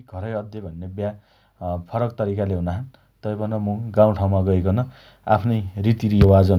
घरै अद्दे भन्ने ब्या अँ फरक तरिकाले हुना छन् । तैपन मु गाउँठाउँमा गइकन आफ्नै रितिरिवाज